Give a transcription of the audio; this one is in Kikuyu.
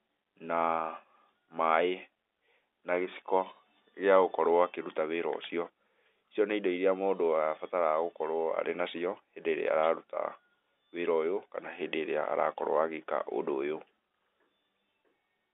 na maĩ na gĩciko gĩa gũkorwo akĩruta wĩra ũcio. Icio nĩ indo iria mũndũ abataraga gũkorwo arĩ nacio hĩndĩ ĩria araruta wĩra ũyũ, kana hĩndĩ ĩrĩa arakorwo agĩka ũndũ ũyũ.